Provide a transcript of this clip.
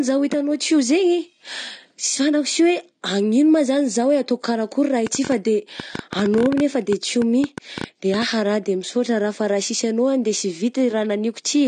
an'zah hitanao teo zay, sy fantako sy hoe agn'ino ma zany zah hoe ataoko karakory raha ity fa de anao nefa de teo mi de ahah raha. De misaotra raha fa raha sisy anao agny de sy vita i raha nagniko ty